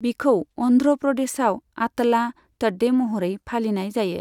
बिखौ अन्ध्र' प्रदेशाव आतला तड्डे महरै फालिनाय जायो।